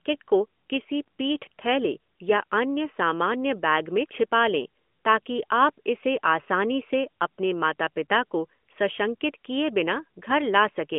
Packet को किसी पीठ थैले या अन्य सामान्य बैग में छिपा लें ताकि आप इसे आसानी से अपने माता पिता को सशंकित किए बिना घर ला सकें।